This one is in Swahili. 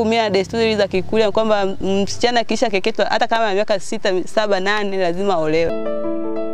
mimi na desturi za kikulia kwamba msichana kisha keketwa hata kama ana miaka sita, saba, nane lazima olewe.